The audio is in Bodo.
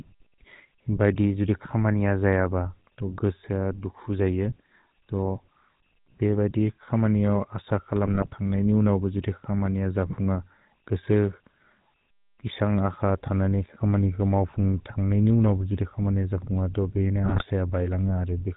बदि जुदि क्समनि य जय ब, तो गेसेओ दुखु जये। तो बेब दिख क्समनि यौ अस क्सलम्न थन्ग् नैनि उनवु जुदि क्समनि य जर्पुन्ग। गेसेओ किशन्ग् अख थननि क्समनि कु मा फुन्ग् थन्ग् नैनि उनवु जुदि क्समनि य जर्पुन्ग। तो बीने अस य बैल न्ग अरे बे